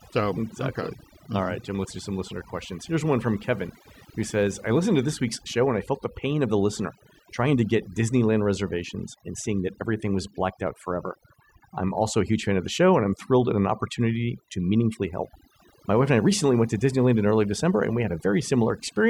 So exactly. Okay right, Jim, let's do some listener questions. Here's one from Kevin who says I listened to this week's show and I felt the pain of the listener trying to get Disneyland reservations and seeing that everything was blacked out forever. I'm also a huge fan of the show and I'm thrilled at an opportunity to meaningfully help. My wife and I recently went to Disneyland in early December and we had a very similar experience